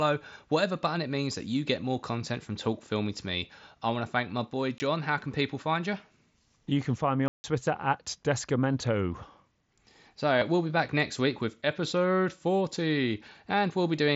whatever button it means that you get more content from Talk Filmy to Me. I want to thank my boy John. How can people find you? You can find me on Twitter at Descamento. So we'll be back next week with episode 40, and we'll be doing